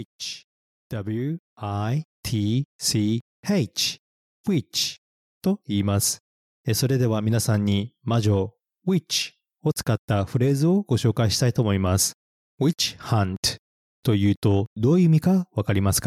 witch w-i-t-c-h witch と言います。それでは皆さんに魔女 witch を使ったフレーズをご紹介したいと思います。witch hunt というとどういう意味かわかります